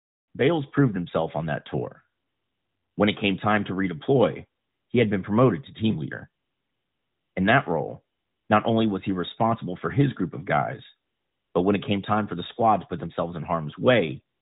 Bales proved himself on that tour. When it came time to redeploy, he had been promoted to team leader. In that role, not only was he responsible for his group of guys, but when it came time for the squad to put themselves in harm's way,